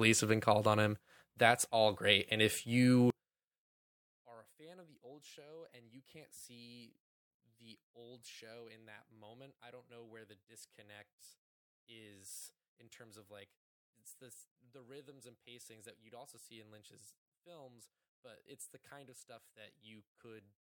police have been called on him. That's all great. And if you are a fan of the old show and you can't see the old show in that moment, I don't know where the disconnect is in terms of like it's this the rhythms and pacings that you'd also see in Lynch's films, but it's the kind of stuff that you could